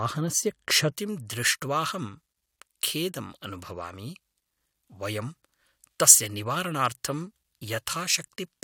वाहनस्य क्षतिं दृष्ट्वाहं खेदम् अनुभवामि। वयं तस्य निवारणार्थं यथाशक्ति